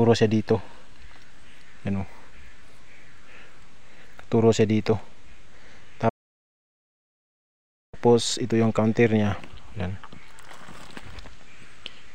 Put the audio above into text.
siya dito yan o katuro siya dito tapos ito yung counter niya yan